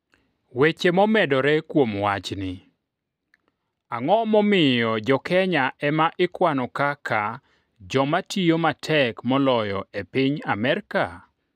Weche momedore kuom wachni: Ang'o momiyo Jo-Kenya ema ikwano kaka joma tiyo matek moloyo e piny Amerka?